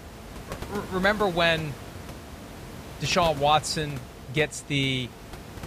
r- remember when Deshaun Watson gets the